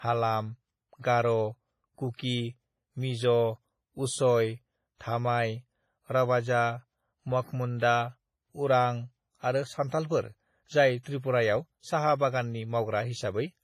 हालाम, गार', कुकि, मिज', उचय, धामाय, रवाजा, मघ मुन्दा, उरां आरो सान्थालफोर जाय त्रिपुरायाव साहा बागाननि मावग्रा हिसाबै